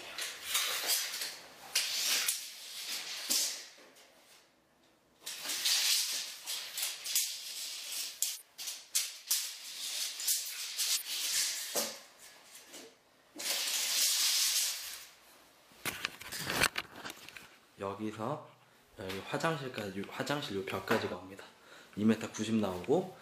여기서 여기 화장실까지 화장실 요 벽까지가 나옵니다. 2m 90 나오고